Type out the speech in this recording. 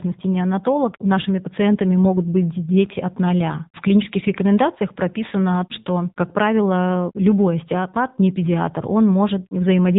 частности неонатолог, нашими пациентами могут быть дети от ноля. В клинических рекомендациях рекомендациях прописано, что, как правило, любой остеопат, не педиатр, он может взаимодействовать